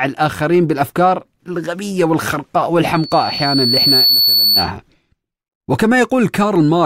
الآخرين بالأفكار الغبية والخرقاء والحمقاء أحيانا اللي احنا نتبناها وكما يقول كارل